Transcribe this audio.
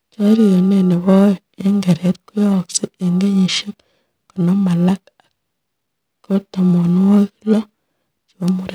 Chorirenet nebo oeng' en keret kooyokse en kenyisiek konom alan ko tomonwokik lo chebo muren.